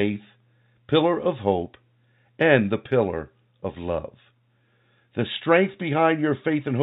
faith, pillar of hope, and the pillar of love. The strength behind your faith and